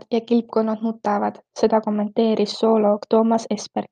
ja kilpkonnad nutavad, seda kommenteeris zooloog Toomas Esperk.